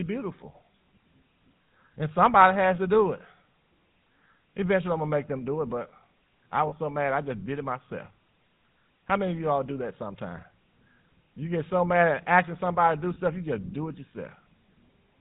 beautiful. And somebody has to do it. Eventually I'm gonna make them do it, but I was so mad I just did it myself. How many of you all do that sometime? You get so mad at asking somebody to do stuff, you just do it yourself.